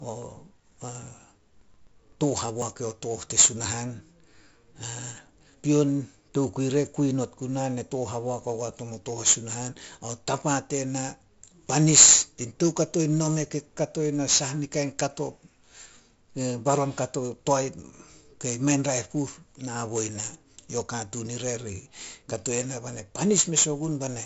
tooh haboak o tooh te Sunahan. Pion tokui re kui not guna. Ne tooh haboak ogua tomo tooh e Sunahan, ao tapa tena panis tein toukato in nome kei kakato ina saha kain kato, baron kato, toae kei mei raeh puh, naboi na. Yo katuun ire ri kato ena be na panis mes ogun be na,